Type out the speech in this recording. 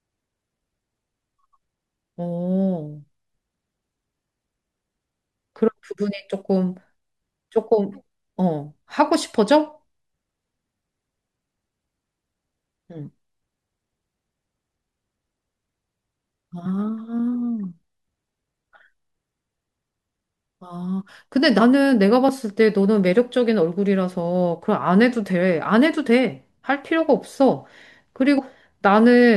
오. 그런 부분이 조금 조금 어 하고 싶어져? 응. 아. 아, 근데 나는 내가 봤을 때 너는 매력적인 얼굴이라서 그걸 안 해도 돼. 안 해도 돼. 할 필요가 없어. 그리고 나는